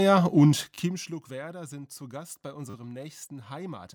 und Kim Schluckwerder sind zu Gast bei unserem nächsten Heimatabend.